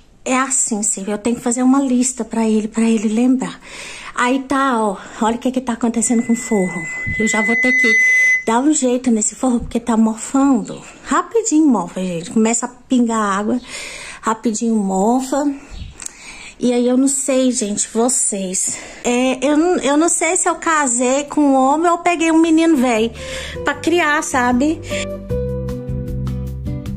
é assim, sim. Eu tenho que fazer uma lista para ele, para ele lembrar. Aí tá, ó, olha o que que tá acontecendo com o forro. Eu já vou ter que dar um jeito nesse forro, porque tá mofando. Rapidinho mofa, gente. Começa a pingar água, rapidinho mofa. E aí eu não sei, gente, vocês. É, eu, eu não sei se eu casei com um homem ou peguei um menino velho para criar, sabe?